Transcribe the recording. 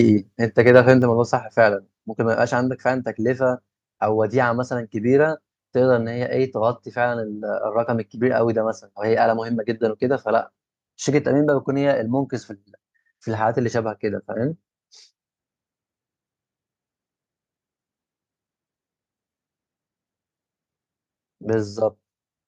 انت كده فهمت الموضوع صح فعلا ممكن ما يبقاش عندك فعلا تكلفه او وديعه مثلا كبيره تقدر ان هي ايه تغطي فعلا ال- الرقم الكبير قوي ده مثلا او هي آلة مهمه جدا وكده فلا شركه التامين بقى بتكون هي المنقذ في ال- في الحالات اللي شبه كده فاهم بالظبط